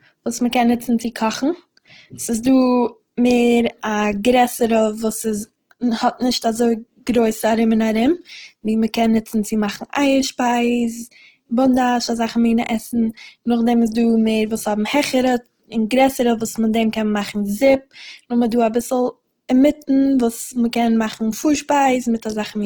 וואס מ'קען נוצן צו קאכן, ס'איז דא מער א גרעסערע וואס איז- האט נישט אזוי גרויס ארום און ארום ווי מ'קען נוצן צו מאכן אייער שפייז, באנדאש, אזאלכע מינע עסן, נאכדעם איז דא מער וואס האבן העכערע און גרעסערע וואס מיט דעם קען מען מאכן זופ, נאכדעם איז דא אביסל אינמיטן וואס מ'קען מאכן פארשפייז מיט אזאלכע